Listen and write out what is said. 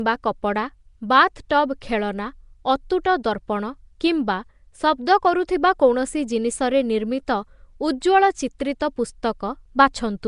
କିମ୍ବା କପଡ଼ା, ବାଥଟବ୍ ଖେଳନା, ଅତୁଟ ଦର୍ପଣ, କିମ୍ବା ଶବ୍ଦ କରୁଥିବା କୌଣସି ଜିନିଷରେ ନିର୍ମିତ ଉଜ୍ଜ୍ୱଳ ଚିତ୍ରିତ ପୁସ୍ତକ ବାଛନ୍ତୁ